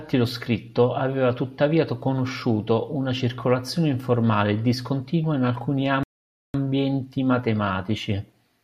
dattiloscritto aveva tuttavia conosciuto una circolazione informale e discontinua in alcuni ambienti matematici.